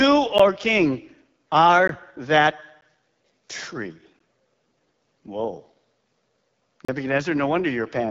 You, O king, are that tree. Whoa. Nebuchadnezzar, no wonder you're